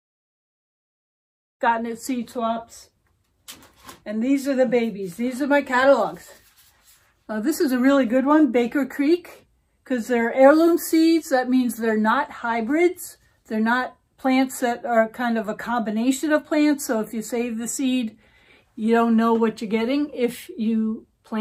that people have given me, gotten at seed swaps. And these are the babies. These are my catalogs. Uh, this is a really good one, Baker Creek, because they're heirloom seeds. That means they're not hybrids. They're not plants that are kind of a combination of plants. So if you save the seed, you don't know what you're getting if you plant